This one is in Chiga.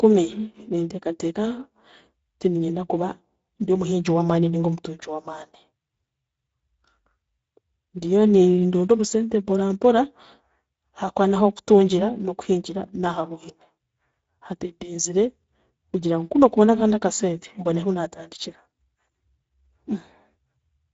ninteekateeka nti niinyenda kuba ndyomuhingi w'amaani ninga omutungi w'amaani. Ndiyo nindonda obusente mporampora ahakuba n'ahokutungira n'okuhingira nahabwine. Hatindinzire kugira ngu kunookubona akandi akasente, mbone ahu naatandikira.